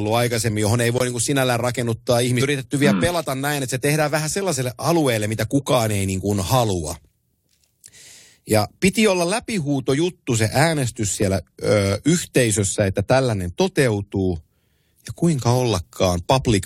ollut aikaisemmin, johon ei voi niin kuin sinällään rakennuttaa ihmisille yritetty vielä mm. pelata näin, että se tehdään vähän sellaiselle alueelle, mitä kukaan ei niin kuin halua. Ja piti olla läpihuuto juttu se äänestys siellä ö, yhteisössä, että tällainen toteutuu – että kuinka ollakaan public